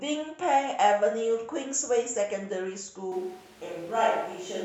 Din Pang Avenue Queensway Secondary School and Bright Vision